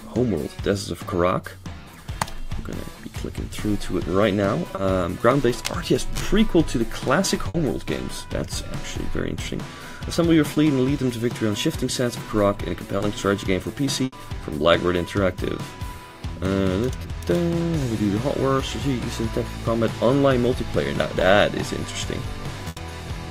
Homeworld, Deserts of Kharak. I'm gonna be clicking through to it right now. Um, Ground-based RTS prequel to the classic Homeworld games, that's actually very interesting. Assemble your fleet and lead them to victory on shifting sands of Kharak in a compelling strategy game for PC from Blackbird Interactive. Uh, da, da, we do the hot war, strategic and tactical combat, online multiplayer. Now that is interesting.